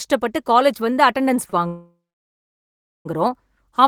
கஷ்டப்பட்டு காலேஜ் வந்து அட்டெண்டன்ஸ் வாங்குறோம்